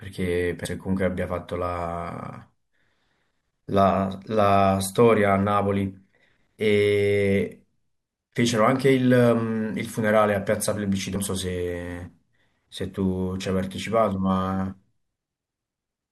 perché penso che comunque abbia fatto la, la- la storia a Napoli. E fecero anche il, um, il funerale a Piazza Plebiscito, non so se, se tu ci hai partecipato, ma...